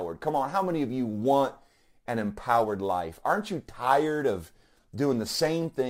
Come on, how many of you want an empowered life? Aren't you tired of doing the same